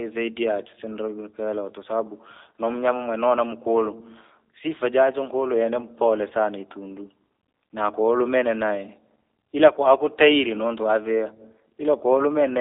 zaidi yachu sababu nomyama mwe nona nkulu. Sifa jajo nkulu yeye ni mpole sana itundwii, nakoluuwe naye, ila kwatutayire nontu avia. Ila kwautaili nuntu avia, ila koulumee